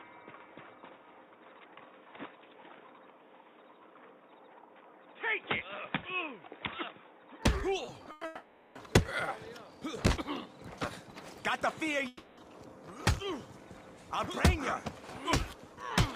Take it! Got the fear I'll bring you.